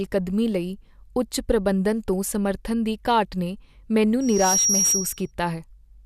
ਪਹਿਲਕਦਮੀ ਲਈ ਉੱਚ ਪ੍ਰਬੰਧਨ ਤੋਂ ਸਮਰਥਨ ਦੀ ਘਾਟ ਨੇ ਮੈਨੂੰ ਨਿਰਾਸ਼ ਮਹਿਸੂਸ ਕੀਤਾ ਹੈ।